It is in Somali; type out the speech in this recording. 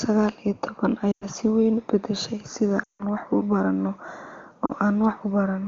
sagaal iyo tobbaan ayaa si weyn u beddeshay sida wax u baranno aan wax u baranno.